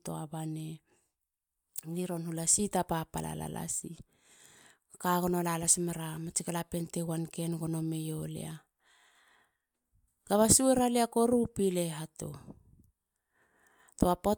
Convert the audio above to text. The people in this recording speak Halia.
banei. li ron hula sita papala. lalasi. kagono la lasmera mats galapien ti wanken meio lia. Gaba sueralia koru pile hatu. Tua poata